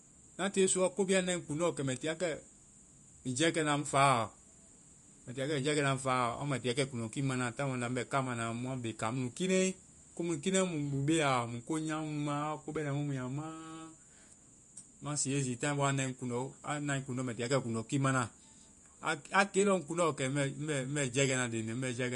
na tiie suɔ, ko bi a nae ŋ kuŋndɔ, kɛ mɛ ti wa kɛ jɛkɛna ŋ faaɔ. Mɛ ti wa kɛ jɛkɛna ŋ fáaɔ. Mɛ ti wa kɛkuŋdɔkii mana taai mu banda ŋ bɛ kaama na. Mua bebe kaŋ mɛ n kiinɛi. Ko mu kiinɛi mu be ya ɔ. Ko nyamaa mu nu ma, ko bɛna mu mua ma. N siie zi taaiɛ bɔ a nae ŋ kuŋndɔ mbɛ ti wakɛ kuŋdɔkii mana. A-a ke lɔɔ ŋ kuŋdɔkii kɛ ŋ bɛ-ŋ bɛ jɛkɛna lenlen, ŋ bɛ jɛkɛna lenlen, ŋ bɛ jɛkɛna